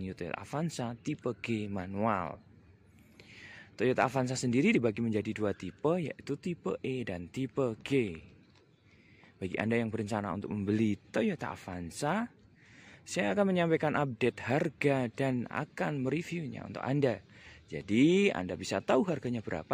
new Toyota Avanza tipe G manual Toyota Avanza sendiri dibagi menjadi dua tipe yaitu tipe E dan tipe G Bagi Anda yang berencana untuk membeli Toyota Avanza saya akan menyampaikan update harga dan akan mereviewnya untuk Anda. Jadi, Anda bisa tahu harganya berapa